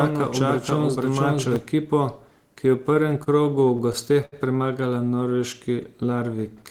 Donu čaka obračun z domačo ekipo, ki je v prvem krogu v gosteh premagala norveški Larvik.